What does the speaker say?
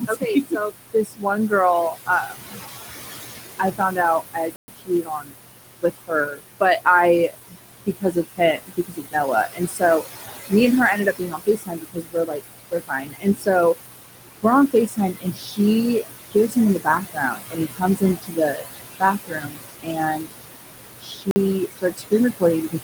okay, so this one girl, um, I found out I had gotten cheated on with her, but I because of him, because of Noah, and so me and her ended up being on Facetime because we're like we're fine, and so we're on Facetime, and she hears him in the background, and he comes into the bathroom, and she starts screen recording because she's scared